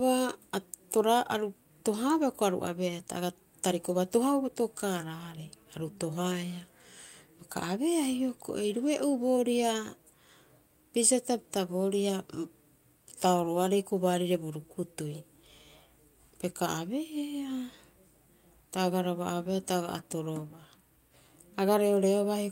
atoraa aru tohaaba hioko'i aru abeea. Ta aga tarikobaa, tohau bo tokaaraarei. Aru tohaea, ioka abeea hioko'i iru'e'uu booriha bisio hita pita booriha, tauoroarei hioko'i baarire bo rukutui. Peka abeea, ta agaraba abeea ta aga atorobaa. A aga reoreobaa